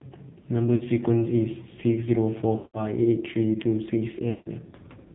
Number sequence IS six Zero four five eight three two six M and